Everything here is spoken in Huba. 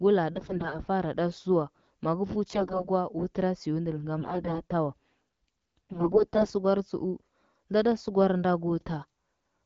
go ina dɚfɚnda a faraɗɚ sɚwamagɚ fu chaga gwa o tɚra sɚyo ndɚl ngam ada ta wa mago ta sɚgwar tsuu, dlaɗa sɚkwar nda go ta